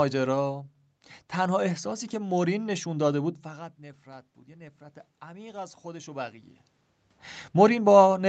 ماجرا تنها احساسی که مورین نشون داده بود فقط نفرت بود یه نفرت عمیق از خودش و بقیه مورین با